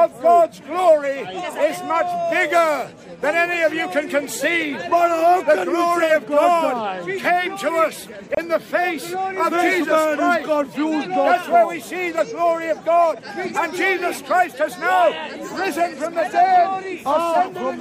of God's glory is much bigger than any of you can conceive. But the glory of God, God came to us in the face of this Jesus Christ. Confused That's where we see the glory of God. And Jesus Christ has now risen from the dead. Ah, from the